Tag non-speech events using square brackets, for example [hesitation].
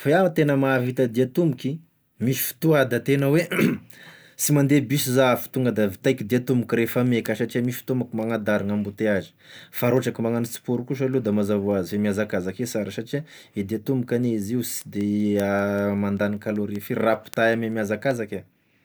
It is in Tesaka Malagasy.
f'iaho tena mahavita dia an-tomboky, misy fotoa ah da tena hoe [hesitation] sy mande bus zaho fa tonga da vitaiko dia an-tomboky rehefa meky ah, satria misy fotoa manko magnadaro gn'emboteazy, fa raha ohatra ka magnano sport kosa aloha da mazava hoazy e miazakazaky e sara satria e dia an-tomboky anie izy io sy de a- [hesitation] mandany kalôry firy raha ampitahay ame miazakazaka e.